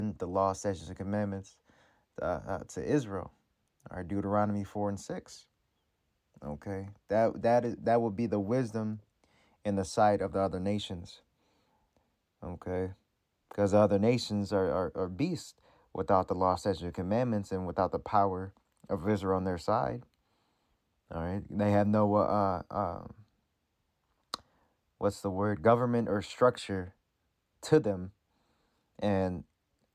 the law, statutes, and commandments uh, uh, to Israel. All right, Deuteronomy 4 and 6. Okay, that, that, is, that would be the wisdom in the sight of the other nations. Okay, because other nations are, are, are beasts without the law, statutes, and commandments and without the power of Israel on their side. All right, they have no, uh, uh, um, what's the word, government or structure to them and